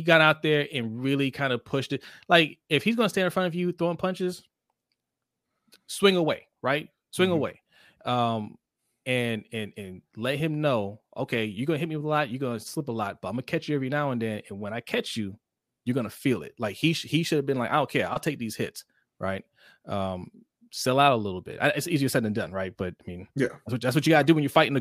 got out there and really kind of pushed it, like if he's going to stand in front of you throwing punches, swing away, right? Swing mm-hmm. away. Um, and and and let him know, okay, you're gonna hit me with a lot, you're gonna slip a lot, but I'm gonna catch you every now and then. And when I catch you, you're gonna feel it. Like he sh- he should have been like, I don't care, I'll take these hits, right? Um, sell out a little bit. I, it's easier said than done, right? But I mean, yeah, that's what, that's what you gotta do when you're fighting a